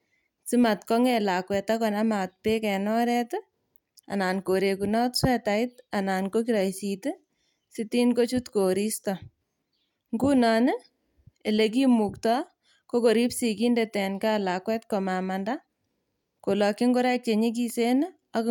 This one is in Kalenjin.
simakotkong'et lakwet konamat beek en oret anan korekunot swetait anan ko kiroisit ii sitin kochut koristo. Ngunon ii elekimukto ii kokorib sikindet lakwet en gaa amamanda, kolokyi ngoroik chenyigisen ii ak